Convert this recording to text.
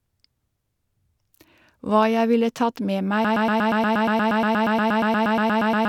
Hva jeg ville tatt med meg